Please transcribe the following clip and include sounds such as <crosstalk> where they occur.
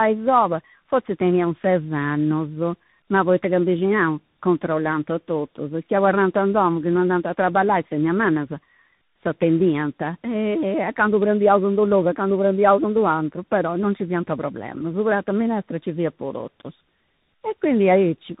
sola forzis tenia un ses annus ma poita in bixinau controllant a totus, is chi abarrant in domu chi non andant a traballai, is feminas mannas, s'atendiant <hesitation> a candu prandiaus in d'u' logu a candu prandiaus in d'u' ateru, però non nci fiant problemas, u' prat'e minestra nci fiat po totus. E quindi est diaici,